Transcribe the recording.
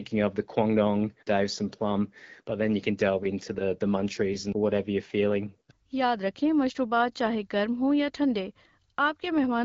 یاد رکھیں مشروبات چاہے گرم ہوں یا ٹھنڈے آپ کے مہمانوں